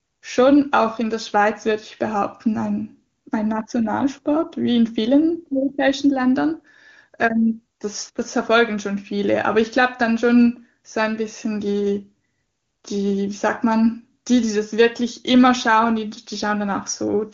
Schon auch in der Schweiz würde ich behaupten, ein, ein Nationalsport, wie in vielen europäischen Ländern. Ähm, das, das verfolgen schon viele, aber ich glaube dann schon so ein bisschen die, die, wie sagt man, die, die das wirklich immer schauen, die, die schauen dann auch so